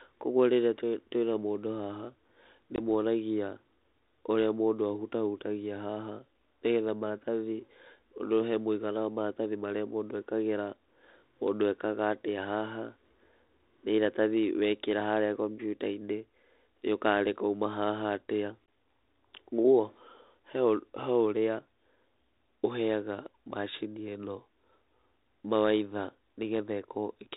Koguo rĩrĩa twĩna mũndũ haha nĩ ndĩmuonagia ũrĩa mũndũ ahutahutagia haha, nĩ getha maratathi, no he mũigana wa maratathi marĩa mũndũ ekagĩra, mũndũ ekaga atĩa haha, na iratathi wekĩra harĩa kompiuta-inĩ, rĩũkaga rĩkauma haha atĩa. Ũguo he ũrĩa ũheaga macini ĩno mawaitha nĩ getha ĩkorwo